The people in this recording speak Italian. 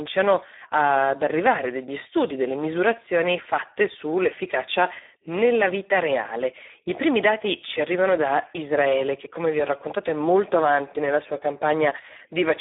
cominciano ad arrivare degli studi, delle misurazioni fatte sull'efficacia nella vita reale. I primi dati ci arrivano da Israele, che come vi ho raccontato è molto avanti nella sua campagna di